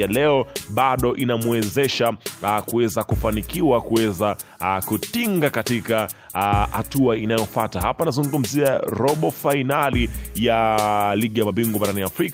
ya leo, bado inamwezesha kuweza kufanikiwa kuweza kutinga katika hatua inayofata. Hapa nazungumzia robo fainali ya ligi ya mabingwa barani Afrika,